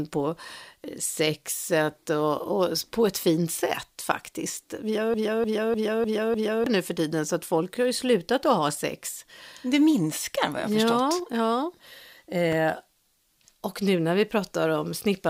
på eh, sexet och, och på ett fint sätt faktiskt. Vi har nu för tiden så att folk har ju slutat att ha sex. Det minskar vad jag har förstått. Ja, ja. Eh, och nu när vi pratar om snippa